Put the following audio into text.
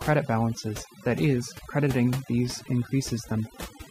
credit balances, that is, crediting these increases them.